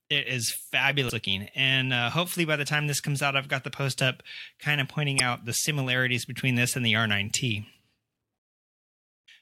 it is fabulous looking. And uh, hopefully, by the time this comes out, I've got the post up kind of pointing out the similarities between this and the R9T.